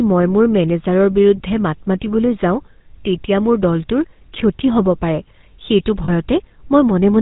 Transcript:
মই মোৰ মেনেজাৰৰ বিৰুদ্ধে মাত মাতিবলৈ যাওঁ, তেতিয়া মোৰ দলটোৰ ক্ষতি হ'ব পাৰে, সেইটো ভয়তে মই মনে